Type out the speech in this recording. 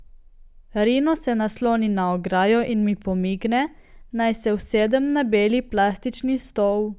Rino se nasloni na ograjo in mi pomigne, naj se usedem na beli plastični stol.